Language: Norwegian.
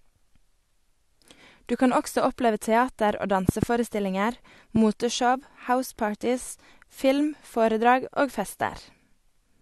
Du kan også oppleve teater- og danseforestillinger, moteshow, house-parties, film, foredrag og fester!